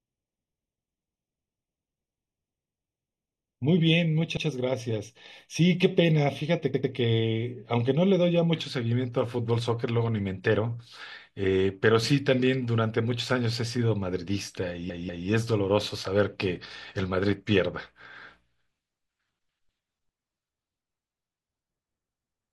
muy bien, muchas gracias. Sí, qué pena, fíjate que aunque no le doy ya mucho seguimiento al fútbol, soccer, luego ni me entero, eh, pero sí también durante muchos años he sido madridista y es doloroso saber que el Madrid pierda.